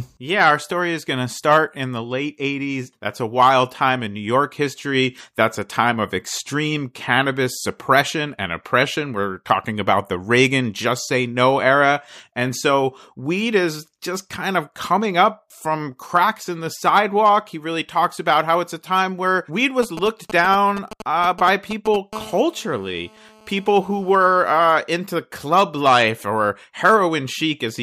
Yeah, our story is going to start in the late 80s. That's a wild time in New York history. That's a time of extreme cannabis suppression and oppression. We're talking about the Reagan Just Say No era. And so weed is just kind of coming up from cracks in the sidewalk. He really talks about how it's a time where weed was looked down uh, by people culturally people who were uh, into club life or heroin chic, as he